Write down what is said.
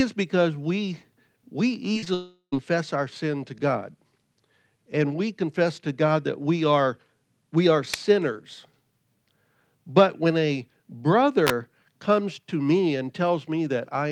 it's because we, we easily confess our sin to God. And we confess to God that we are, we are sinners. But when a brother comes to me and tells me that I